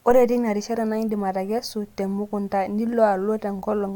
Ore teina rishata naa ndim atekesu temukunta nilo alo tenkolong'